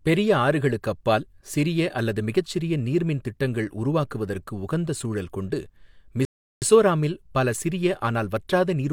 பெரிய ஆறுகளுக்கு அப்பால், சிறிய அல்லது மிகச்சிறிய நீர்மின் திட்டங்கள் உருவாக்குவதற்கு உகந்த சூழல் கொண்டு மிஸோராம்மில் பல சிறிய ஆனால் வற்றாத